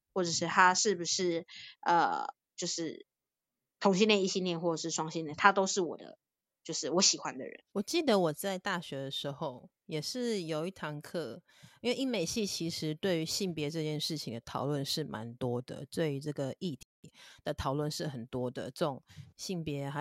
或者是他是不是呃就是。同性恋、异性恋或者是双性恋，他都是我的，就是我喜欢的人。我记得我在大学的时候，也是有一堂课，因为英美系其实对于性别这件事情的讨论是蛮多的，对于这个议题的讨论是很多的，这种性别还